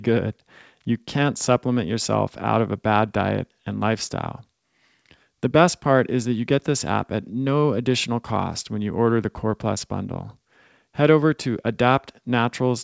good, you can't supplement yourself out of a bad diet and lifestyle. The best part is that you get this app at no additional cost when you order the Core Plus bundle. Head over to adaptnaturals.com,